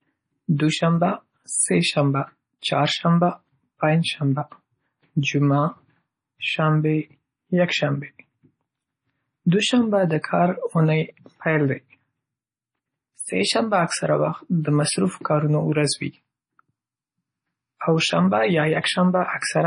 دوشنبه، سه شنبه، چهارشنبه، پنجشنبه، جمعه، شنبه، یکشنبه. دوشنبه د کار اونۍ پیل دی. سه شنبه اکثره وخت د مصروف کارونو ورځ وي. او شنبه یا یکشنبه اکثراً